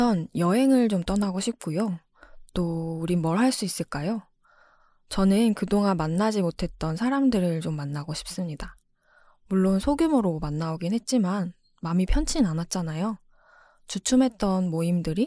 우선 여행을 좀 떠나고 싶고요. 또 우린 뭘 할 수 있을까요? 저는 그동안 만나지 못했던 사람들을 좀 만나고 싶습니다. 물론 소규모로 만나오긴 했지만 마음이 편치는 않았잖아요. 주춤했던 모임들이